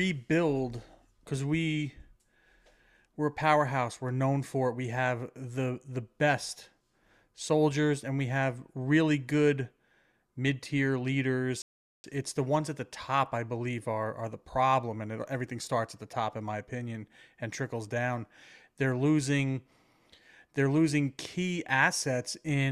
rebuild? Because we we're a powerhouse. We're known for it. We have the the best soldiers, and we have really good mid tier leaders. It's the ones at the top, I believe, are are the problem, and it, everything starts at the top, in my opinion, and trickles down. They're losing they're losing key assets in